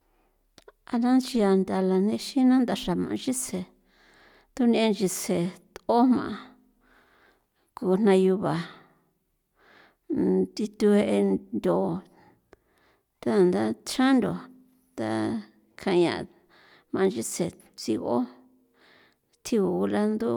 A na nchia ntha la nexin na ndaxra jma nchise tun'en nchise o jma ko jnayuba thi thꞌue ntho tandachjan ntho takjan ñaa jma nchitse sigo tjigu lando